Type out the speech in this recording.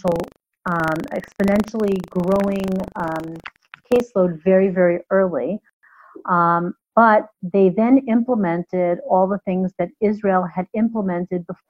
um, exponentially growing um, caseload very, very early. Um, but they then implemented all the things that Israel had implemented before